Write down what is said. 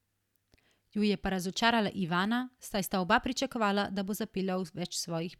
Ju je pa razočarala Ivana, saj sta oba pričakovala, da bo zapela več svojih